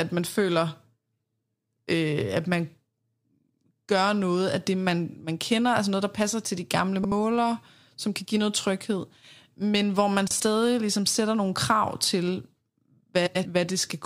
at man føler, øh, at man gør noget af det, man, man kender, altså noget, der passer til de gamle målere, som kan give noget tryghed, men hvor man stadig ligesom sætter nogle krav til, hvad, hvad det skal